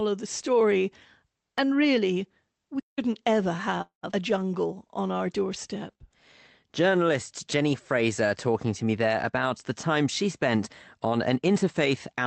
the story. And really, we shouldn't ever have a jungle on our doorstep. Journalist Jenni Frazer talking to me there about the time she spent on an interfaith